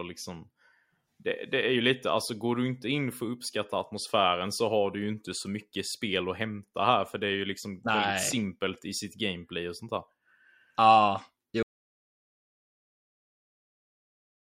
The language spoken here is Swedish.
liksom. Det, det är ju lite, alltså går du inte in för att uppskatta atmosfären så har du ju inte så mycket spel att hämta här, för det är ju liksom nej. väldigt simpelt i sitt gameplay och sånt där. Ja, jo